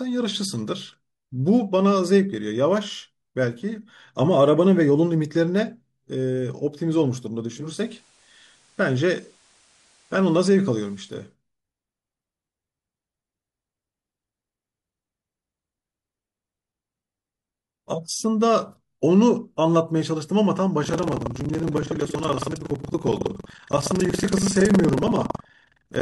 yarışçısındır. Bu bana zevk veriyor. Yavaş belki ama arabanın ve yolun limitlerine e, optimize olmuş durumda düşünürsek bence ben ondan zevk alıyorum işte. Aslında onu anlatmaya çalıştım ama tam başaramadım. Cümlenin başıyla sonu arasında bir kopukluk oldu. Aslında yüksek hızı sevmiyorum ama